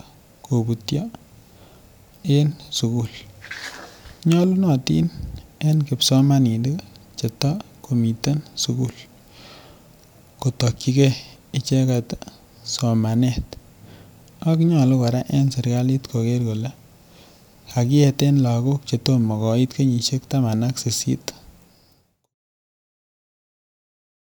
kobutyo en sukuli nyolunotin en kipsomaninik cheto komi sukul kotokyi icheget somanet ak nyolu en serkalit koger kole kakiyeten lagok koker anan